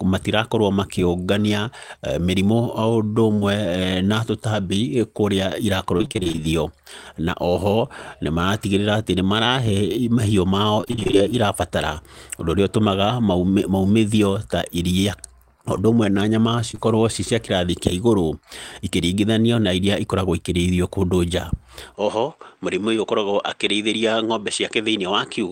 matirakorwo makĩũngania mĩrimũ o ũndũ ũmwe na tũtambi kũrĩa irakorwo ikĩrĩithio. Na oho, nĩ maratigĩrĩra atĩ nĩ marahe mahiũ mao irio irĩa irabatara ũndũ ũrĩa ũtũmaga, maumithio ta iriia o ũndũ ũmwe na nyama cikorwo ci cia kĩrathi kĩa igũrũ ikiringithanio na irĩa ikoragwo ikĩrĩithio kũndũ nja. Oho, mũrĩmi ũyũ ũkoragwo akĩrĩithĩria ng'ombe ciake thĩiniĩ wa kiugũ,